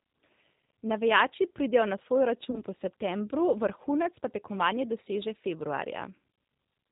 Navijači pridejo na svoj račun po septembru, vrhunec pa tekmovanje doseže februarja.